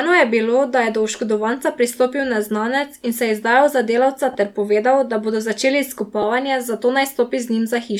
je bilo, da je do oškodovanca pristopil neznanec in se izdajal za delavca ter povedal, da bodo začeli izkopavanje, zato naj stopi z njim za